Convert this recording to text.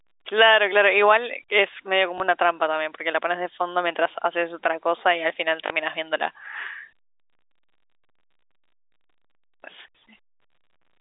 Claro, claro. Igual es medio como una trampa también, porque la pones de fondo mientras haces otra cosa y al final terminas viéndola. Sí, sí.